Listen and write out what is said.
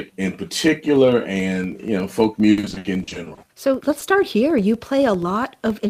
in particular and you know folk music in general. So let's start here. You play a lot of